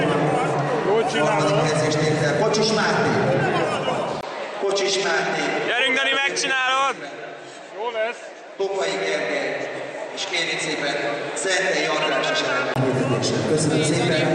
Jól csinálod. Kocsis Máté. Kocsis Máté. Gyerünk Dani, megcsinálod. Jó lesz. Topai Gergely és kérjük szépen Szentei András is elmehetésre. Köszönöm szépen,